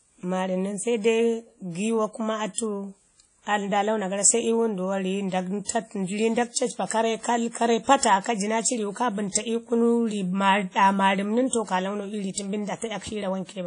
Maarəm nən se dai giwa kuma atu nda launa gara se ii wənduwa ri ndak jirin ndak cacpa karre pal pata kaji nari ii riwu ka bənta ii kunu ri ɗa marən nən to kaa launau ii ri tən bin nda taɗa shi rawanke